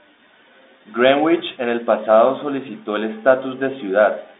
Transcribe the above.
Greenwich en el pasado solicitó el estatus de ciudad,